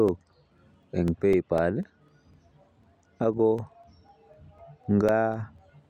en Paypal ago ngamoche